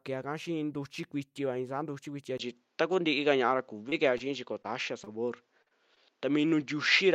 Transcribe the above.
kejeaka xi'i ntuchi kuitia isa ntuchi kuitiva chi ta kuu ntiika ñaa'a kuvi kejea xi'i chi koo taxiaa sabor, ta minu ntiuxii ra